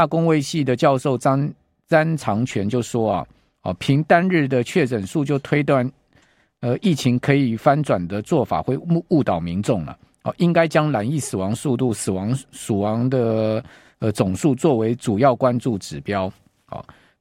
工卫系的教授张。詹长全就说啊，哦，凭单日的确诊数就推断，呃，疫情可以翻转的做法会误误导民众了。哦，应该将染疫死亡速度、死亡死亡的呃总数作为主要关注指标。哦，